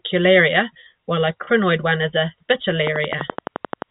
'auricularia' while a crinoid one is a 'vitellaria'.